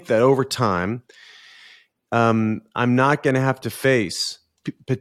that over time um, I'm not going to have to face p-